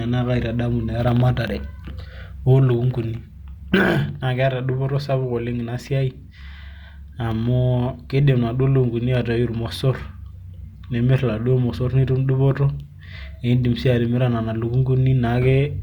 kaitadamu naa eramatare oolunkuni. naa keeta dupoto sapuk oleng ina siai, amu keidim inaduoo luknkuni aatoi irmosor, nimir iladuoo osor. idim isii atimira nena lukunguni ake